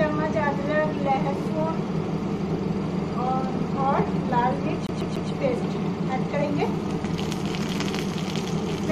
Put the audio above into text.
चम्मच अदरक लहसुन और और लाल मिर्च पेस्ट ऐड करेंगे इसमें